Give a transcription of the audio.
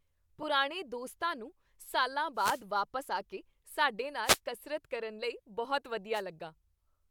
ਪੁਰਾਣੇ ਦੋਸਤਾਂ ਨੂੰ ਸਾਲਾਂ ਬਾਅਦ ਵਾਪਸ ਆ ਕੇ ਸਾਡੇ ਨਾਲ ਕਸਰਤ ਕਰਨ ਲਈ ਬਹੁਤ ਵਧੀਆ ਲੱਗਾ।